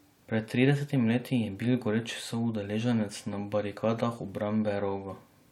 Pred tridesetimi leti bi bil goreč soudeleženec na barikadah obrambe Roga.